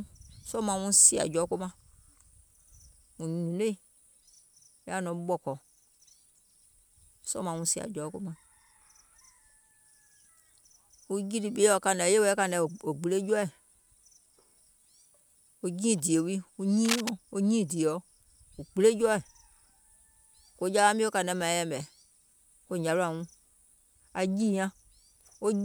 sɔɔ̀ mauŋ sìȧ jɔɔkomaŋ, mùŋ nyùnòiŋ yaȧ nɔŋ ɓɔ̀kɔ̀, sɔɔ̀ maŋ wuŋ sìȧ jɔɔkomaŋ. Wo yìlì ɓieɛ̀ kȧìŋ nɛ, yèwɛɛ̀ kȧìŋ nɛ wò gbile jɔɔɛ̀, wo jiì dìè wii, wo nyiìŋ dìèɔ wò gbile jɔɔɛ̀, ko jawa mio kȧìŋ nɛ maiŋ yɛmɛ̀, ko nyȧwàhuŋ, aŋ jìì nyaŋ, wo